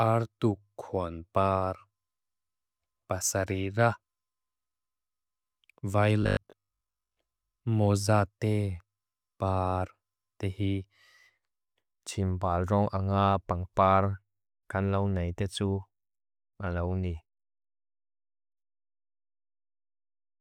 Artukhonpar Basarira Violet. Mozateypar Tehi Chimbalrong, anga pangparr Kanlaunaitetsu Malauni.